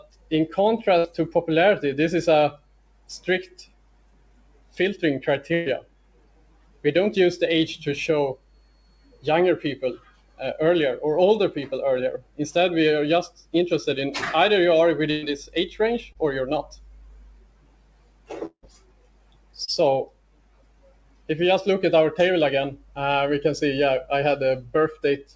in contrast to popularity, this is a strict filtering criteria. We don't use the age to show younger people uh, earlier or older people earlier. Instead, we are just interested in either you are within this age range or you're not. So if you just look at our table again, uh, we can see, yeah, I had a birth date